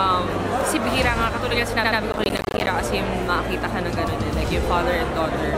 Um, kasi bihira nga, katulad yung sinabi ko kanina, bihira kasi yung makita ka ng ganun eh. Like yung father and daughter